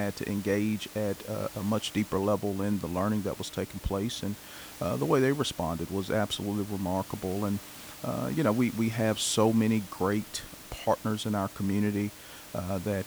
had to engage at a much deeper level in the learning that was taking taken place. And uh, the way they responded was absolutely remarkable. And, uh, you know, we, we have so many great partners in our community uh, that